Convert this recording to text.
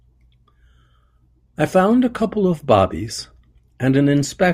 I found a couple of bobbies and an inspector